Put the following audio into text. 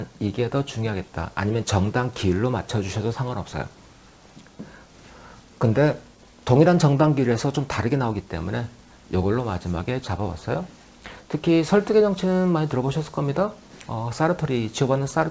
이게 더 중요하겠다. 아니면 정당 기율로 맞춰주셔도 상관없어요. 근데 동일한 정당 기율에서 좀 다르게 나오기 때문에 이걸로 마지막에 잡아봤어요. 특히 설득의 정치는 많이 들어보셨을 겁니다. 어, 사르토리, 지오바는 사르토리가